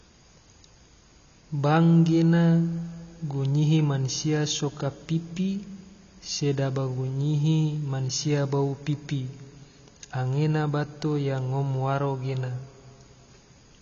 Bank gena, gunyihi mansia soka pipi, sedaba gunyihi mansia bau pipi, anggena bato yang ngom waro gena